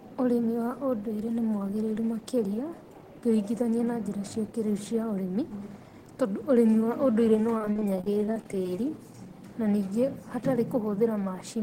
Ũrĩmi wa ũndũĩre nĩ mwagĩrĩru makĩria ũkĩringithania na njĩra cia kĩĩrĩu cia ũrĩmi tondũ ũrĩmi wa ũndũĩre nĩ wamenyagĩrĩra tĩri, na ningĩ hatarĩ kũhũthĩra macini,